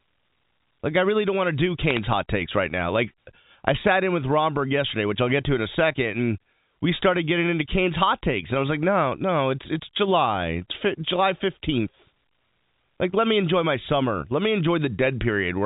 Like I really don't want to do Canes hot takes right now. Like I sat in with Romberg yesterday, which I'll get to in a second, and we started getting into Canes hot takes, and I was like, no, no, it's it's July, it's fi- July fifteenth. Like, let me enjoy my summer. Let me enjoy the dead period where